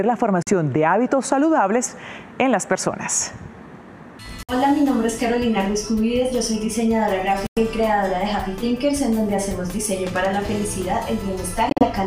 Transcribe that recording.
la formación de hábitos saludables en las personas. Hola, mi nombre es Carolina Ruiz Cubides, yo soy diseñadora gráfica y creadora de Happy Thinkers, en donde hacemos diseño para la felicidad, el bienestar y la